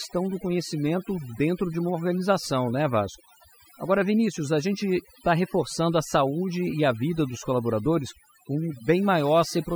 gestão do conhecimento dentro de uma organização, né, Vasco? Agora, Vinícius, a gente está reforçando a saúde e a vida dos colaboradores como bem maior a ser